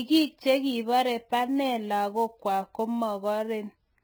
Sigiik chegibare pane lagookwag komogoren